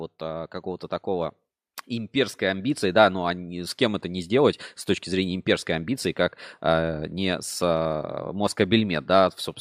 вот а, какого-то такого имперской амбиции, да, но они, с кем это не сделать с точки зрения имперской амбиции, как э, не с э, Москабельмет, да, собственно,